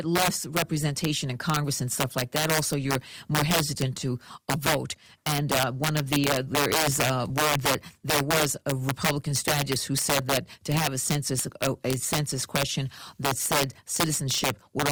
less representation in Congress and stuff like that. Also, you're more hesitant to uh, vote. And uh, one of the uh, there is word that there was a Republican strategist who said that to have a census a census question that said citizenship would